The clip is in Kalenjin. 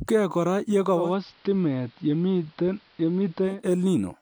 kora yekowo stimet yomitei EL Nino